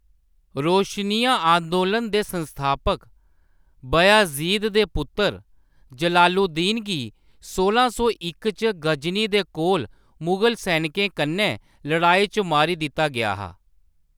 रोशनिया अंदोलन दे संस्थापक बयाज़ीद दे पुत्तर जलालुद्दीन गी सोंला सौ इक च गजनी दे कोल मुगल सैनिकें कन्नै लड़ाई च मारी दित्ता गेआ हा।